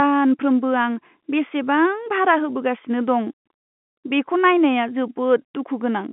दानफ्रोमबो आं बेसेबां भारा होबोगासिनो दं, बेखौ नायनाया जोबोद दुखु गोनां।